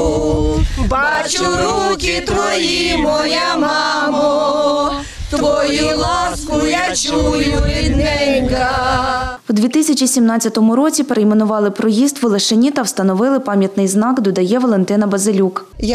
бачу руки твої, моя мамо, твою ласку я чую рідненька. У 2017 році перейменували проїзд в Олешині та встановили пам'ятний знак, додає Валентина Базилюк.